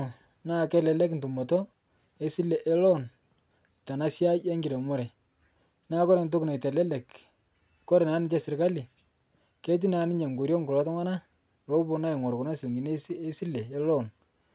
naa kelelek ntumoto esile loon tana siai enkiremore naa kore ntoki naitelelek kore naa ninye sirikali ketii naa ninye nkoriong kulo tungana apuno ainguru kuna silingini esile loon